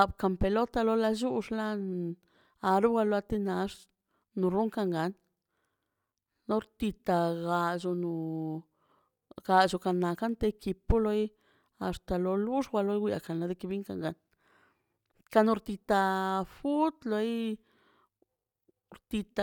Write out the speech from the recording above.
ka pelota lola rull- lan aluale lati gax na no runkan gan nortita gallo no gallo kanteki y po loi axta lo lullba loi ka nortita a fut loi tita